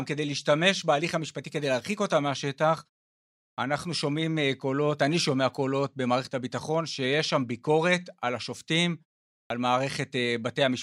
כדי להשתמש בהליך המשפטי כדי להרחיק אותם מהשטח, אנחנו שומעים אה, קולות, אני שומע קולות במערכת הביטחון, שיש שם ביקורת על השופטים, על מערכת אה, בתי המשפט